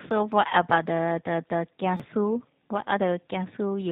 so what about the the the kiasu what are the kiasu you have